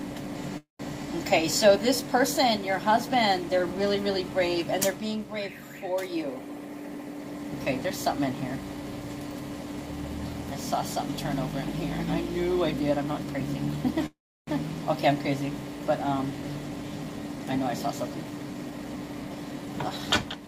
Okay, so this person, your husband, they're really, really brave, and they're being brave for you. Okay, there's something in here. I saw something turn over in here. I knew I did. I'm not crazy. okay, I'm crazy. But, um, I know I saw something. Ugh,